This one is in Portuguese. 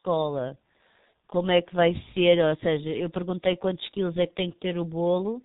escola. como é que vai ser, ou seja, eu perguntei quantos quilos é que tem que ter o bolo,